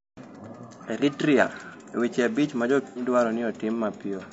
Eritrea: Weche abich ma jopiny dwaro ni otim mapiyo